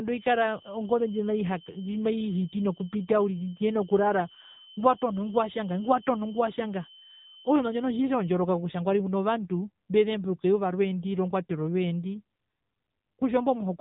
ndo ikara ongoze ndjimaihiti nokupita uriri ndjihena okurara ingwiwatono ingwi watjanga okutja ona ndjo noho otjirira ondjoroka kutja nangwari uno vandu mbezemburuka eyuva rwe ndi rongwatero yoye ndi kutja oombo muhuko